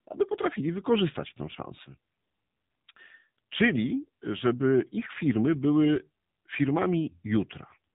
aby potrafili wykorzystać tę szansę. Czyli, żeby ich firmy były firmami jutra.